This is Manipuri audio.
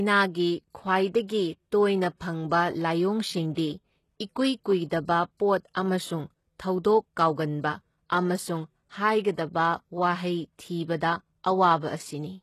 ꯂꯥꯢꯅꯥꯒꯤ ꯈ꯭ꯋꯥꯏꯗꯒꯤ ꯇꯣꯢꯅ ꯐꯪꯕ ꯂꯥꯏꯑꯣꯡꯁꯤꯡꯗꯤ ꯏꯀꯨꯏꯀꯨꯢꯗꯕ ꯄꯣꯠ ꯑꯃꯁꯨꯡ ꯊꯧꯗꯣꯛ ꯀꯥꯎꯒꯟꯕ ꯑꯃꯁꯨꯡ ꯍꯥꯢꯒꯗꯕ ꯋꯥꯍꯩ ꯊꯤꯕꯗ ꯑꯋꯥꯕ ꯑꯁꯤꯅꯤ꯫